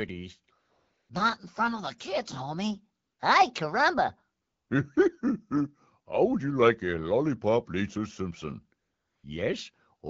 goodies. Not in front of the kids, homie. Hi, caramba. How would you like a lollipop, Lisa Simpson? Yes,